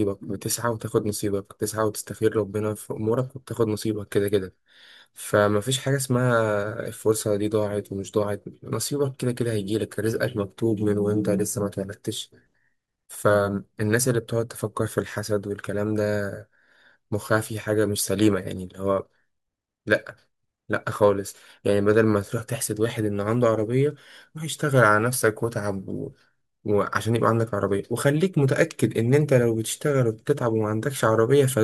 نصيبك بتسعى وتاخد نصيبك بتسعى وتستخير ربنا في امورك وبتاخد نصيبك كده كده فمفيش حاجه اسمها الفرصه دي ضاعت ومش ضاعت نصيبك كده كده هيجيلك رزقك مكتوب من وانت لسه ما اتولدتش فالناس اللي بتقعد تفكر في الحسد والكلام ده مخها في حاجه مش سليمه يعني اللي هو لا لا خالص يعني بدل ما تروح تحسد واحد ان عنده عربية روح اشتغل على نفسك وتعب و... وعشان يبقى عندك عربية وخليك متأكد ان انت لو بتشتغل وبتتعب وما عندكش عربية فده